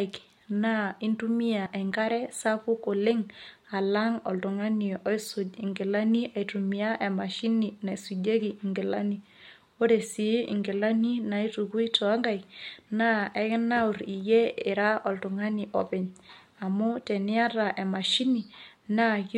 naa intumia enkare sapuk oleng' alang' oltung'ani oisujnkilani aitumia emashini naisujieki nkilani, ore sii nkilani naitukuni toonkaik naa kintanaurr iyie ira oltung'ani openy amu teniata emashini naa